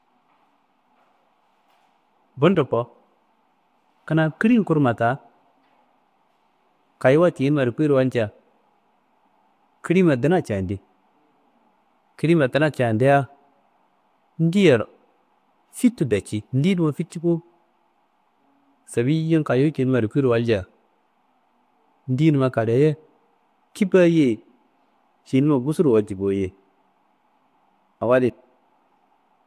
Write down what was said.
Bundo ko, kuna kilim kurma taa kayowuwa kiyinumaro yikuyirowalca kilimma duna candi, klimma duna candia ndiyiyaro fitu daci, ndiyinumma fiti bo, safiyiyon kayowu kinummaro yikiro walcia, ndiyinumma kalewu ye kibbayi ye, kiyinumma busurowalci bo- ye. Awo adi